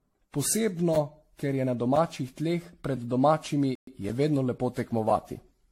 Posebno, ker je na domačih tleh, pred domačimi je vedno lepo tekmovati.